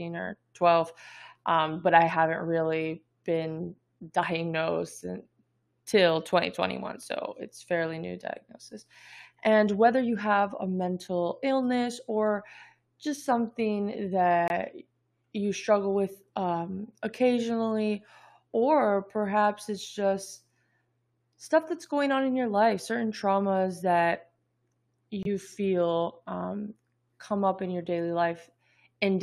or 12, um, but I haven't really been diagnosed till 2021. So it's fairly new diagnosis. And whether you have a mental illness or just something that you struggle with um, occasionally, or perhaps it's just stuff that's going on in your life, certain traumas that you feel um, come up in your daily life in